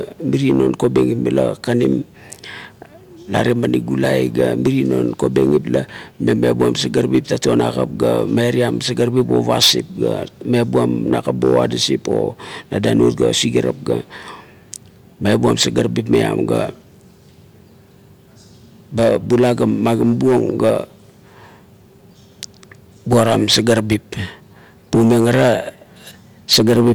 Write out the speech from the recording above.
miri non kobengip mila kanim la are manigulai ga miri non kobengip la mae meabuam sagarabip tatuan nakap ga meaviam sagarabip bo pasip ga meabuam nakap bo adasip o na danuot ga sigarap meabuan sigarap maiam ba bula ga magamabuong ga buaram sagarabip, paoieng ara sagarabip